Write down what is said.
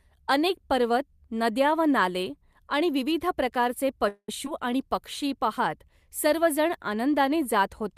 अनेक पर्वत, नद्या व नाले आणि विविध प्रकारचे पशू आणि पक्षी पहात सर्वजण आनंदाने जात होते.